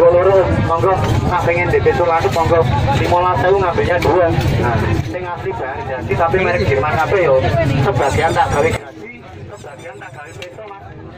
loro. Monggo nak pengen di besok lalu monggo 15000 ngambilnya dua. Nah, sing asli bahan jadi tapi merek Jerman kabeh yo. Sebagian tak gawe gerasi, sebagian tak gawe besok Mas.